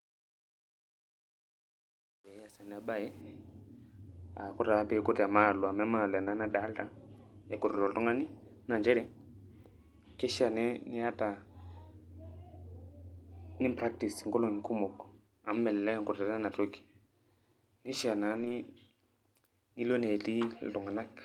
pishaakino niata, peas enabae, ah kore taa piikut emaalo amu emaalo ena nadalta ekutita oltung'ani, na njere, kishaa niata ni practice inkolong'i kumok, amu melelek enkutata enatoki. Nishaa naa nilo enetii oltung'ani